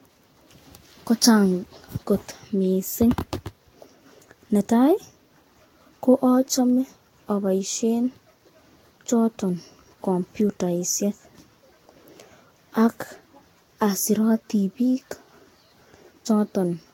kochang mising, netai ko achame aboisien choton kompyutaisiek ak asiroti biiik choton